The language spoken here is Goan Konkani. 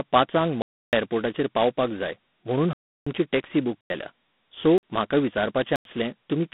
पांचांक ऍरपोर्टाचेर पावपाक जाय, म्हुणून तुमची टॅक्सी बूक केल्या. सो, म्हाका विचारपाचें आसलें, तुमी